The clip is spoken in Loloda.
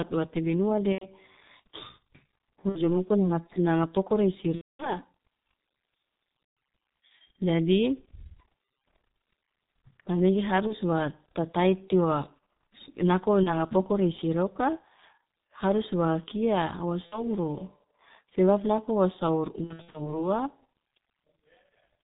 wa tebini ua de wo ojomoko nang nanga pokoro i siri jadi manege harus wa tataiti wa nako nanga pokoro i siri oka harus wa kia wa souru, sebab nako wa saur wo souru ua